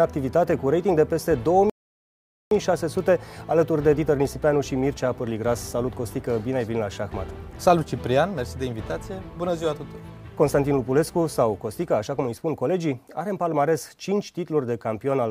activitate cu rating de peste 2600 alături de Dieter Nisipeanu și Mircea Pârligras. Salut Costică, bine ai venit la Șahmat! Salut Ciprian, mersi de invitație, bună ziua tuturor! Constantin Lupulescu sau Costica, așa cum îi spun colegii, are în palmares 5 titluri de campion al